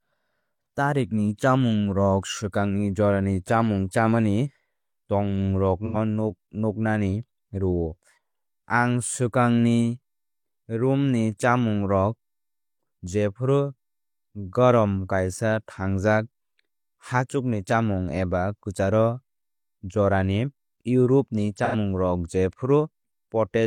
Tarikni chámungrok swkangni jorani chámung chámani tongmungrokno nuknani rwo. Ang swkangni rom ni chámungrok jephru garum kaisa thángjak hachwkni chámung eba kwcharo jorani Europeni chámungrok jephru pottage